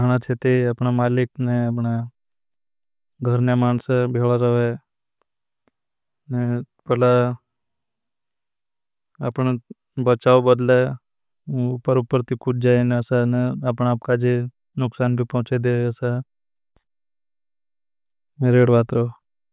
भेला रहा है। पहला आपने बचाव बदले उपर उपर ती कुछ। जाएन है और आपका नुकसान भी पहुंचे देवा से। रेड़ बात रहा है।